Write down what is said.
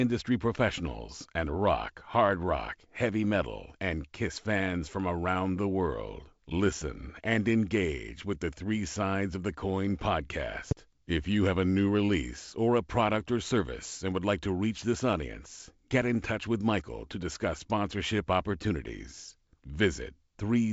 industry professionals, and rock, hard rock, heavy metal, and Kiss fans from around the world listen and engage with the Three Sides of the Coin podcast. If you have a new release or a product or service and would like to reach this audience, get in touch with Michael to discuss sponsorship opportunities. Visit